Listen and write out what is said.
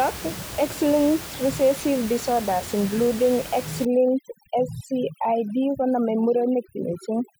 X linked recessive disorders, including X linked SCID konome murenik missing